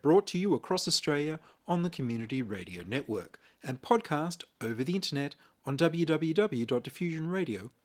brought to you across Australia on the Community Radio Network and podcast over the internet on www.diffusionradio.com.